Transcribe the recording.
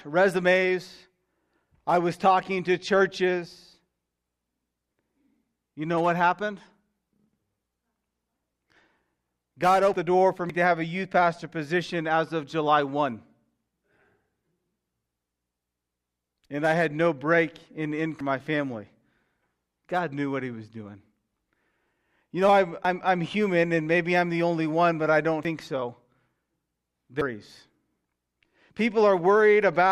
resumes. I was talking to churches. You know what happened? God opened the door for me to have a youth pastor position as of July 1. And I had no break in income my family. God knew what He was doing. You know, I'm, I'm, I'm human, and maybe I'm the only one, but I don't think so, that worries. People are worried about